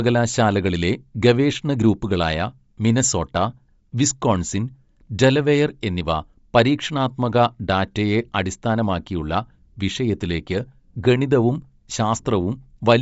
സർവ്വകലാശാലകളിലെ ഗവേഷണ ഗ്രൂപ്പുകളായ Minnesota, Wisconsin, Delaware എന്നിവ പരീക്ഷണാത്മക ഡാറ്റയെ അടിസ്ഥാനമാക്കിയുള്ള വിഷയത്തിലേക്ക് ഗണിതവും ശാസ്ത്രവും